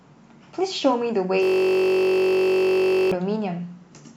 please show me the way Condominium